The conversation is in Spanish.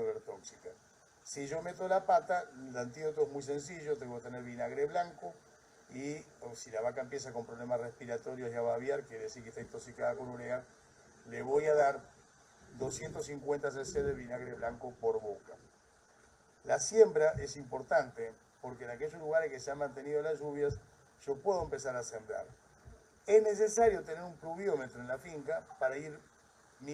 volver tóxica. Si yo meto la pata, el antídoto es muy sencillo. Tengo que tener vinagre blanco y o si la vaca empieza con problemas respiratorios ya va a aviar, quiere decir que está intoxicada con urea, le voy a dar 250 cc de vinagre blanco por boca. La siembra es importante porque en aquellos lugares que se han mantenido las lluvias, yo puedo empezar a sembrar. Es necesario tener un pluviómetro en la finca para ir